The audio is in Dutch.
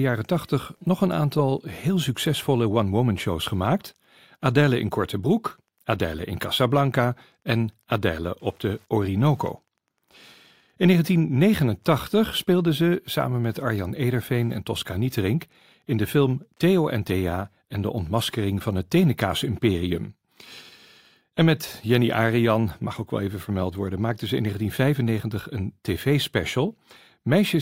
jaren 80 nog een aantal heel succesvolle one-woman shows gemaakt. Adèle in korte broek, Adèle in Casablanca en Adèle op de Orinoco. In 1989 speelde ze samen met Arjan Ederveen en Tosca Nieterink in de film Theo en Thea en de ontmaskering van het Tenenkaas-imperium. En met Jenny Arian, mag ook wel even vermeld worden, maakte ze in 1995 een tv-special, Meisjes